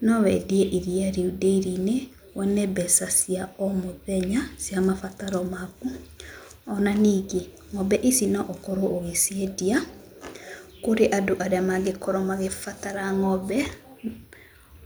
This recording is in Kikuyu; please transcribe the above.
no wendie iria rĩu ndĩrinĩ, wone mbeca cia o mũthenya, cia mabataro maku. Ona ningĩ ng'ombe ici no ũkorwo ũgĩciendia, kũrĩ andũ arĩa mangĩkorwo makĩbatara ng'ombe.